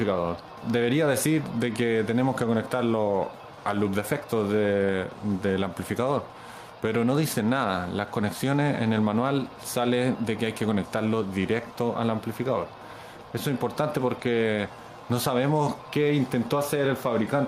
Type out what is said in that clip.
debería decir de que tenemos que conectarlo al loop de efecto del amplificador. Pero no dicen nada. Las conexiones en el manual sale de que hay que conectarlo directo al amplificador. Eso es importante porque no sabemos qué intentó hacer el fabricante